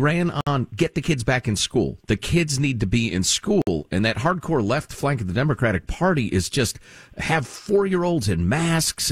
ran on get the kids back in school. The kids need to be in school. And that hardcore left flank of the Democratic Party is just have four year olds in masks